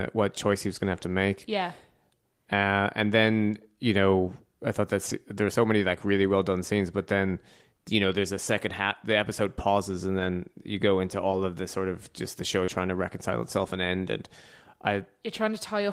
what choice he was gonna have to make. Yeah. Uh, and then you know, I thought that there were so many like really well done scenes, but then you know, there's a second half. The episode pauses, and then you go into all of the sort of just the show trying to reconcile itself and end and. I, You're trying to tie up